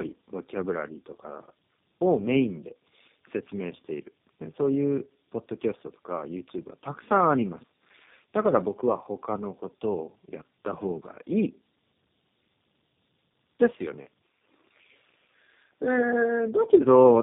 彙ボキャブラリーとかをメインで説明している、ね、そういうポッドキャストとか YouTube はたくさんありますだから僕は他のことをやった方がいいですよねえー、だけど